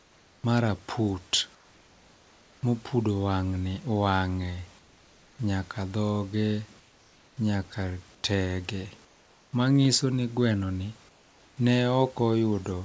mar aput mokwodo wang'ni wang'e nyaka dhoge nyaka tege mang'iso ni gweno ni ne ok oyudo